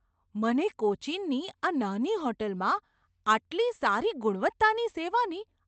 મને કોચીનની આ નાની હોટલમાં આટલી સારી ગુણવત્તાની સેવાની